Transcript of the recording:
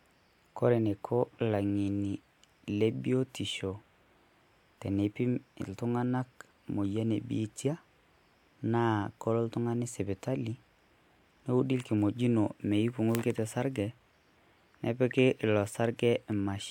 Kore nekoo laany'eny'e le buuitisho tenepiim iltung'anak moyaan biitia naa koo ltung'ani isipitali neudii nkimojinoo meipung'o nkitii sarijee nipee loo sarijee emashini